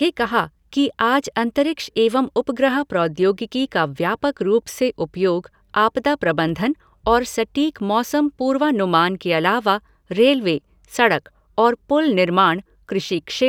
कहा कि आज अंतरिक्ष एवं उपग्रह प्रौद्योगिकी का व्यापक रूप से उपयोग आपदा प्रबंधन और सटीक मौसम पूर्वानुमान के अलावा रेलवे, सड़क और पुल निर्माण, कृषि